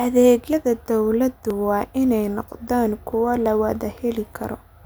Adeegyada dawladdu waa in ay noqdaan kuwo la wada heli karo.